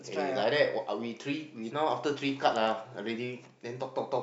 eh like that are we three we now after three card lah already then talk talk